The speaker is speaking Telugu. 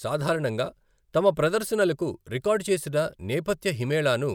సాధారణంగా తమ ప్రదర్శనలకు రికార్డ్ చేసిన నేపథ్య హిమేళాను